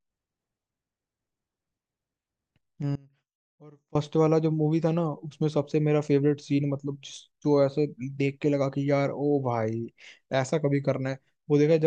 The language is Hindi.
हम्म। फर्स्ट वाला जो मूवी था ना उसमें सबसे मेरा फेवरेट सीन मतलब जिस जो ऐसे देख के लगा कि यार ओ भाई ऐसा कभी करना है वो देखा